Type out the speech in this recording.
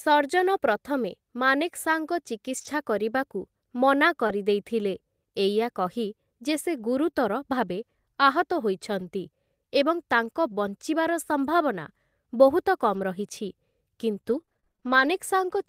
surgeon ପ୍ରଥମେ ମାନେକ୍‌ଶାଙ୍କ ଚିକିତ୍ସା କରିବାକୁ ମନା କରିଦେଇଥିଲେ, ଏଇଆ କହି ଯେ ସେ ଗୁରୁତର ଭାବେ ଆହତ ହୋଇଛନ୍ତି ଏବଂ ତାଙ୍କ ବଞ୍ଚିବାର ସମ୍ଭାବନା ବହୁତ କମ୍ ରହିଛି, କିନ୍ତୁ ମାନେକ୍‌ଶାଙ୍କ